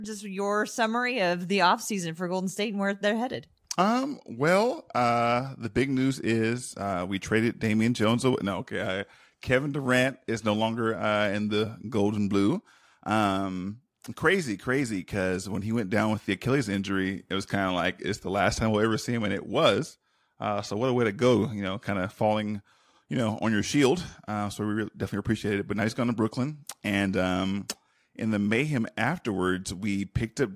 just your summary of the offseason for Golden State and where they're headed. Um, well, uh, the big news is uh, we traded Damian Jones. Away. No, okay. Uh, Kevin Durant is no longer uh, in the golden blue. Um, crazy, crazy, because when he went down with the Achilles injury, it was kind of like it's the last time we'll ever see him, and it was. Uh, so what a way to go, you know, kind of falling, you know, on your shield. Uh, so we definitely appreciate it. But now he's gone to Brooklyn, and um, in the mayhem afterwards, we picked up